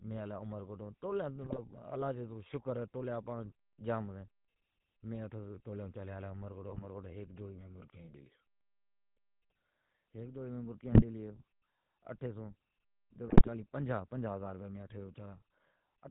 ٹولین اللہ جا شکر ہے ھتین۔ میناتھی سون گلا عمرکوٹ ھیک جوڑی ڈیلی مرکیان جی پنجاھ ھزارام۔